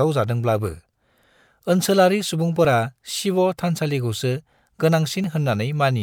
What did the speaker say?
जादोंब्लाबो, ओनसोलारि सुबुंफोरा शिव थानसालिखौसो गोनांसिन होननानै